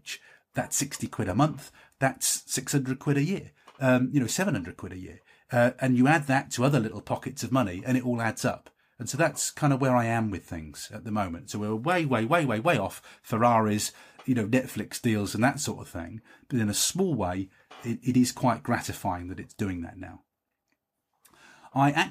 each, that's 60 quid a month. That's 600 quid a year. Um, you know, 700 quid a year. Uh, and you add that to other little pockets of money and it all adds up. And so that's kind of where I am with things at the moment. So we're way, way, way, way, way off Ferraris, you know, Netflix deals and that sort of thing. But in a small way, it, it is quite gratifying that it's doing that now. I